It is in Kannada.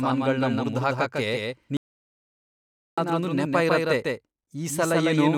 ಸಾಮಾನ್ಗಳ್ನ ಮುರ್ದ್ ಹಾಕಕ್ಕೆ ಏನಾದ್ರೊಂದ್ ನೆಪ ಇರತ್ತೆ.. ಈ ಸಲ ಏನು?